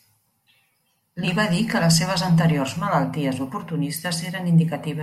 Li va dir que les seves anteriors malalties oportunistes eren indicatives